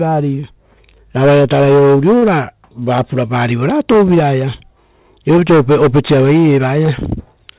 parii, ravaia tarai uriou ra va puraparivora touvira aia. Viapau oiso opeisiavai ei evaia,